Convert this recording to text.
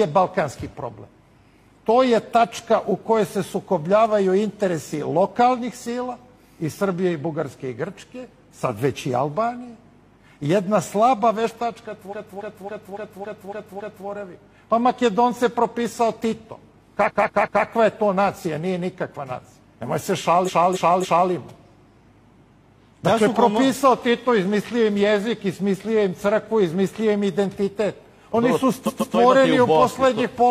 balkanski problem. To je tačka u kojoj se sukobljavaju interesi lokalnih sila, i Srbije i Bugarske i Grčke, sad već i Albanije, jedna slaba veštačka tvorevi. Pa Makedonce propisao Tito. Kakva je to nacija? Nije nikakva nacija. Nemoj se šalimo. Dakle, sam propisao Tito, izmislio im jezik, izmislio im crkvu, izmislio im identitet. Oni su stvoreni u, poslednjih pola